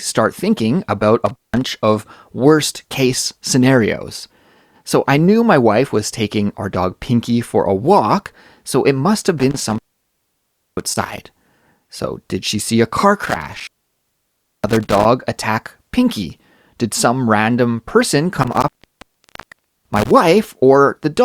start thinking about a bunch of worst case scenarios. So I knew my wife was taking our dog Pinky for a walk, so it must have So, did she see a car dog attack Pinky? Did some random person come wife or the